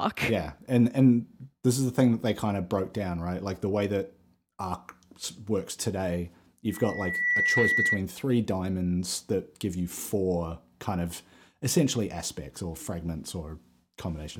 arc. Yeah, and and this is the thing that they kind of broke down, right? Like the way that arc works today, you've got like a choice between three diamonds that give you four kind of essentially aspects or fragments or combination